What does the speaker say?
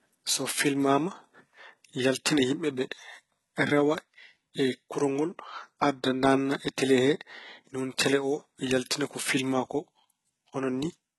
So filmaama yaltina yimɓe ɓe, rewa e kuraŋol, adda naatna e tele he. No woni tele o yaltina ko filmaa ko. Hono ni